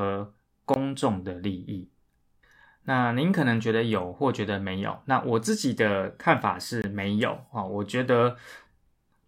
合公众的利益？那您可能觉得有，或觉得没有。那我自己的看法是没有啊。我觉得，